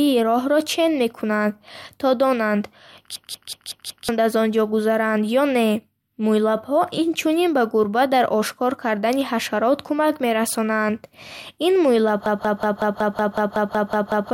роҳро чен мекунанд, то донанд, ки аз он ҷо гузаранд ё не. Мӯйлабҳо инчунин ба гурба дар ошкор кардани ҳашарот кумак мерасонанд. Ин мӯйлабҳо гурба